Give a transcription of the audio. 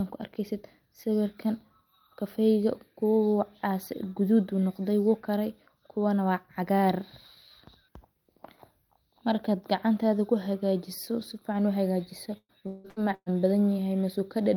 arkey sawirkan kafeyga kuwa guduud ayu noqde kuwana cagar markad cagantada kuhagajiso oo sifican uhagajiso wuxu kamacanbadan